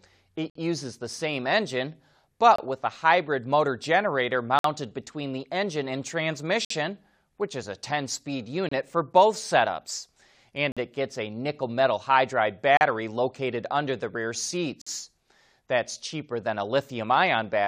It uses the same engine, but with a hybrid motor generator mounted between the engine and transmission, which is a 10 speed unit for both setups. And it gets a nickel metal hydride battery located under the rear seats. That's cheaper than a lithium ion